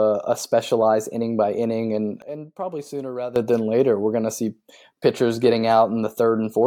a, a specialized inning by inning, and, and probably sooner rather than later, we're going to see pitchers getting out in the third and fourth